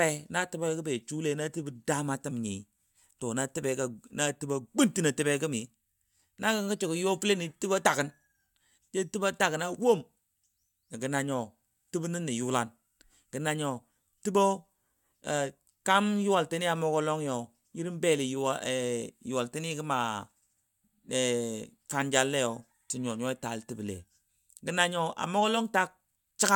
na təbe gɔ ba sule na təbɔ dama təmi to na təba gun tənɔ a təbe go gəmi, la gəngɔ səgo yɔ feleni təba tagən sai təba tagəna womgə na nyo təbɔ nən nə yulan gə na nyo təbɔ kam yuwal tini amʊgɔ longija nyuwa nyuwai tal təbɔ le